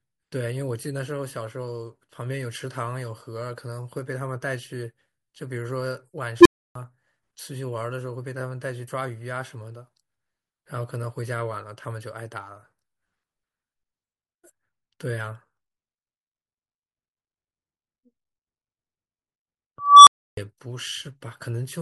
对，因为我记得那时候小时候旁边有池塘有河，可能会被他们带去，就比如说晚上啊，出去玩儿的时候会被他们带去抓鱼啊什么的，然后可能回家晚了，他们就挨打了。对啊，不是吧，可能就